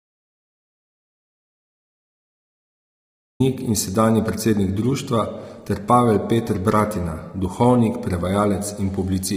urednik in sedanji predsednik društva, ter Pavel Peter Bratina, duhovnik, prevajalec in publicist.